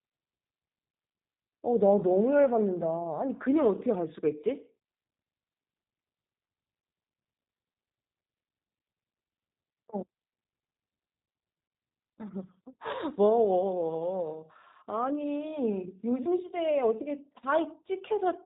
어, 나 너무 열받는다. 아니, 그냥 어떻게 갈 수가 있지? 뭐, 아니, 요즘 시대에 어떻게 다 찍혀서